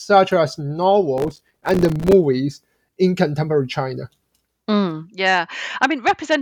such as novels and movies, in contemporary China? Mm, yeah, I mean,